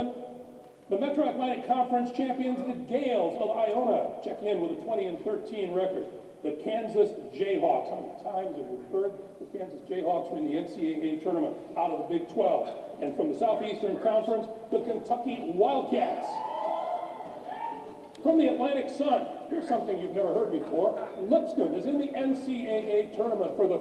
The Metro Athletic Conference champions, the Gales of Iona, check in with a 20 and 13 record. The Kansas Jayhawks. How many times have you heard the Kansas Jayhawks are in the NCAA tournament out of the Big 12? And from the Southeastern Conference, the Kentucky Wildcats. From the Atlantic Sun, here's something you've never heard before. Lipscomb is in the NCAA tournament for the